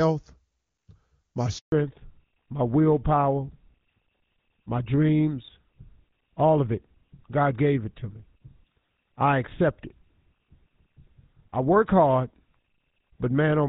health, my strength, my willpower, my dreams, all of it. God gave it to me. I accept it. I work hard, but man, oh